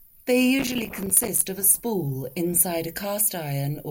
They usually consist of a spool inside a cast iron or